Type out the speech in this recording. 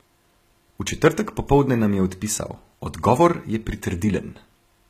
V četrtek popoldne nam je odpisal: "Odgovor je pritrdilen".